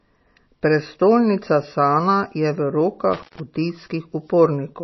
Prestolnica Sana je v rokah hutijskih upornikov.